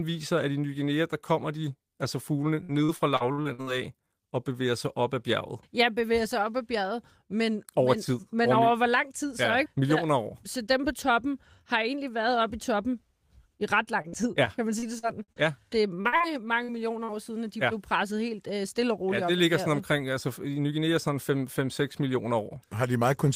viser, at i Ny Guinea, der kommer de, altså fuglene, nede fra lavlandet af, og bevæger sig op ad bjerget. Ja, bevæger sig op ad bjerget, men over, men, tid. Men over, over hvor lang tid så, ja, ikke? millioner år. Så, så dem på toppen har egentlig været oppe i toppen i ret lang tid, ja. kan man sige det sådan. Ja. Det er mange, mange millioner år siden, at de ja. blev presset helt øh, stille og roligt. Ja, det ligger sådan omkring, altså i Ny Guinea sådan 5-6 millioner år. Har de meget